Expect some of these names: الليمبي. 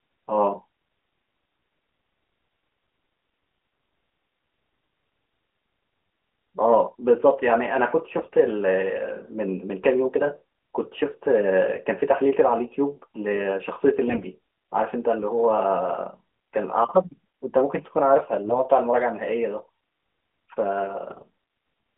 اه اه بالظبط يعني انا كنت شفت ال- من من كام يوم كده كنت شفت آه، كان في تحليل كده على اليوتيوب لشخصيه الليمبي عارف انت اللي هو كان اعتقد انت ممكن تكون عارفها اللي هو بتاع المراجعه النهائيه ده ف